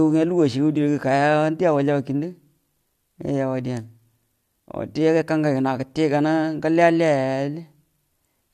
gəa lugu aciegagu die guəro gəkaya kində, iyuoyo yatt din, wate kangai gə gote gaiy gall alliya yallə,